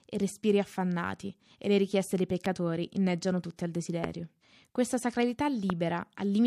e respiri affannati, e le richieste dei peccatori inneggiano tutte al desiderio. Questa sacralità libera, al limite